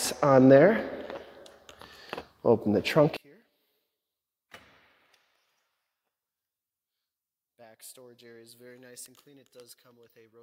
on there. Open the trunk here. Back storage area is very nice and clean. It does come with a